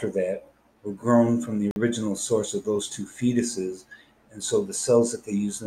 that were grown from the original source of those two fetuses. And so the cells that they use to